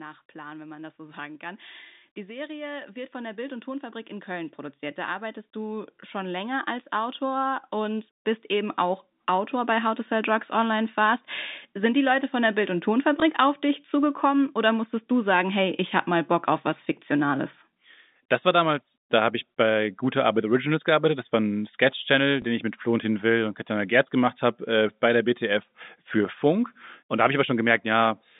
nach Plan, wenn man das so sagen kann. Die Serie wird von der Bild- und Tonfabrik in Köln produziert. Da arbeitest du schon länger als Autor und bist eben auch Autor bei How to Sell Drugs Online Fast. Sind die Leute von der Bild- und Tonfabrik auf dich zugekommen oder musstest du sagen, hey, ich hab mal Bock auf was Fiktionales? Das war damals, da habe ich bei Gute Arbeit Originals gearbeitet. Das war ein Sketch-Channel, den ich mit Florentin Will und Katana Gerz gemacht habe äh, bei der BTF für Funk. Und da habe ich aber schon gemerkt, ja,